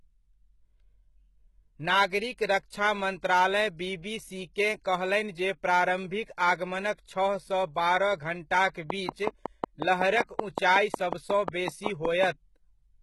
नागरिक रक्षा मन्त्रालय बीबीसीकेँ कहलनि जे प्रारम्भिक आगमनक छह सँ बारह घण्टाक बीच लहरक ऊँचाइ सबसँ बेसी होयत।